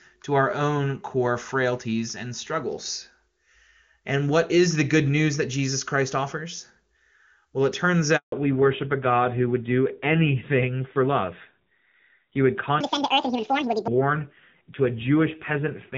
to our own core frailties and struggles. And what is the good news that Jesus Christ offers? Well, it turns out we worship a God who would do anything for love. He would condescend to earth in human form. He would be born to a Jewish peasant